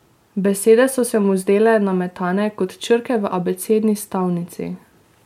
Besede so se mu zdele nametane kot črke v abecedni stavnici.